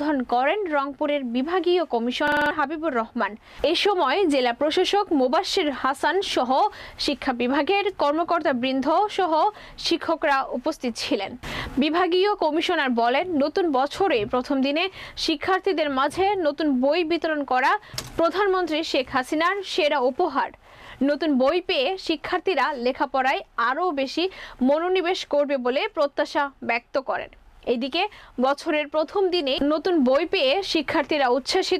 করেন রংপুরের বিভাগীয় কমিশনার হাবিবুর রহমান এ সময় জেলা প্রশাসক মোবাশ্বির হাসান সহ শিক্ষা বিভাগের কর্মকর্তাবৃন্দ সহ শিক্ষকরা উপস্থিত ছিলেন বিভাগীয় কমিশনার বলেন নতুন বছরে প্রথম দিনে শিক্ষার্থীদের মাঝে নতুন বই বিতরণ করা প্রধানমন্ত্রী শেখ হাসিনার সেরা উপহার নতুন বই পেয়ে শিক্ষার্থীরা লেখাপড়ায় আরও বেশি মনোনিবেশ করবে বলে প্রত্যাশা ব্যক্ত করেন এদিকে বছরের প্রথম দিনে নতুন বই পেয়ে শিক্ষার্থীরা উচ্ছ্বাসিত